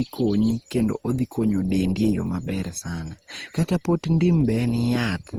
konyi kendo odhi konyo dendi e yoo maber sana. Kata pot ndim be en yath,